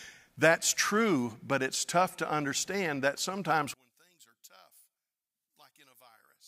That's true, but it's tough to understand that sometimes when things are tough, like in a virus,